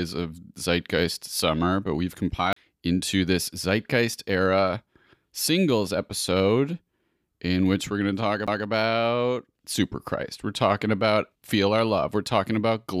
of Zeitgeist summer, but we've compiled into this Zeitgeist era singles episode in which we're going to talk about Super Christ. We're talking about Feel Our Love. We're talking about